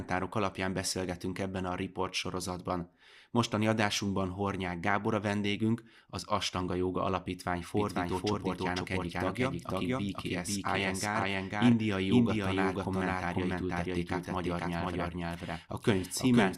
kommentárok alapján beszélgetünk ebben a Report sorozatban. Mostani adásunkban Hornyák Gábor a vendégünk, az Astanga Joga Alapítvány fordító csoportjának egyik tagja, akik BKS Iyengar, indiai joga tanár kommentárjait ültették át magyar nyelvre. A könyv címe